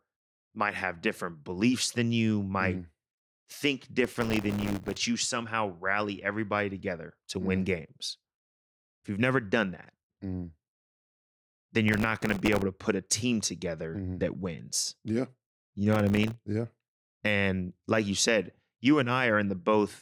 might have different beliefs than you, might mm-hmm. think differently than you, but you somehow rally everybody together to win mm-hmm. games. If you've never done that, mm-hmm then you're not going to be able to put a team together mm-hmm. that wins. Yeah. You know what I mean? Yeah. And like you said, you and I are in the both